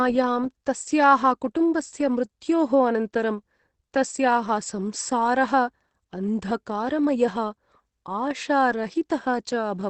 तस्याः कुटुम्बस्य मृत्योः अनन्तरं तस्याः संसारः अन्धकारमयः आशारहितः च